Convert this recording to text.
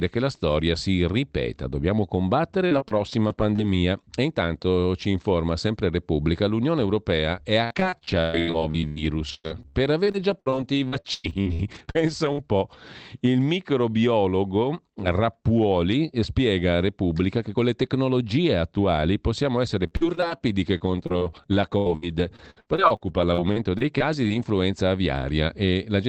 che la storia si ripeta. Dobbiamo combattere la prossima pandemia. E intanto ci informa sempre Repubblica, l'Unione Europea è a caccia dei nuovi virus per avere già pronti i vaccini. Pensa un po'. Il microbiologo Rappuoli spiega a Repubblica che con le tecnologie attuali possiamo essere più rapidi che contro la Covid. Preoccupa l'aumento dei casi casi di influenza aviaria e l'Agenzia